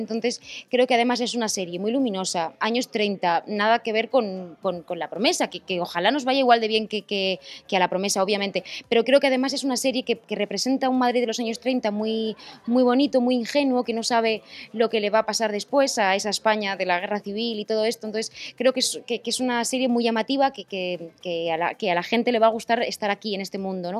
Entonces, creo que además es una serie muy luminosa, años 30, nada que ver con, con, la promesa, que, que, ojalá nos vaya igual de bien que, que, que, a la promesa, obviamente. Pero creo que además es una serie que, representa un Madrid de los años 30 muy, muy bonito, muy ingenuo, que no sabe lo que le va a pasar después a esa España de la guerra civil y todo esto. Entonces, creo que es, es una serie muy llamativa que, a la, que a la gente le va a gustar estar aquí en este mundo. ¿no?